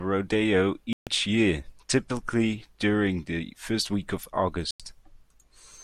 rodeo each year, typically during the first week of August.